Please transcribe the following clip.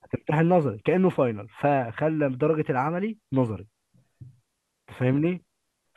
هتمتحن نظري كانه فاينل فخلى درجه العملي نظري أنت فاهمني